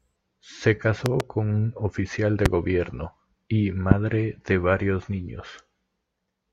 Se casó con un oficial de gobierno; y, madre de varios niños.